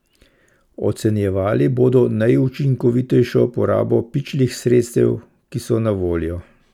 Ocenjevali bodo najučinkovitejšo porabo pičlih sredstev, ki so na voljo.